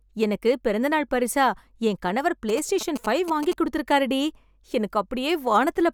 எனக்குப் பிறந்தநாள் பரிசா என் கணவர் பிலேஸ்டேஷன் ஃபைவ் வாங்கிக் குடுத்திருக்காரு டி. எனக்கு அப்படியே வானத்துல